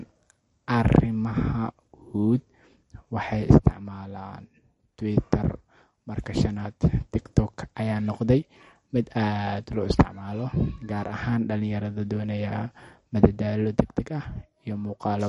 arrimaha bulshada waxay isticmaalaan Twitter. Marka shanaad, TikTok ayaa noqotay mid aad loo isticmaalo, gaar ahaan dhalinyarada doonaysa madadaalo degdeg ah iyo muuqaallo